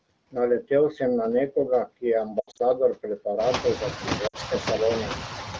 Naletel sem na nekoga, ki je ambasador preparatov za frizerske salone.